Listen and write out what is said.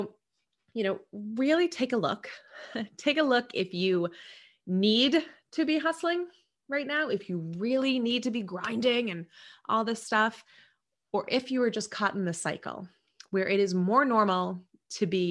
you know, really take a look. take a look if you need to be hustling right now, if you really need to be grinding and all this stuff, or if you are just caught in the cycle where it is more normal to be